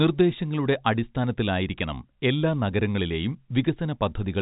നിർദ്ദേശങ്ങളുടെ അടിസ്ഥാനത്തിലായിരിക്കണം എല്ലാ നഗരങ്ങളിലെയും വികസന പദ്ധതികൾ